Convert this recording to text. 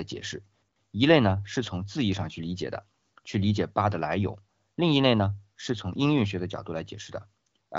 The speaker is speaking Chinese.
解释，一类呢是从字义上去理解的，去理解八的来由；另一类呢是从音韵学的角度来解释的。啊，